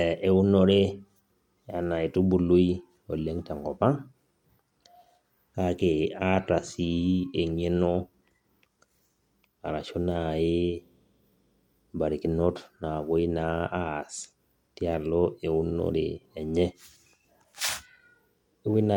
eunore enaitubului oleng tenkop ang, kake aata si eng'eno arashu nai barikinot napoi nai aas, tialo eunore enye. Kepoi